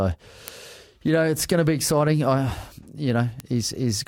you know, it's going to be exciting. I, you know, he's he's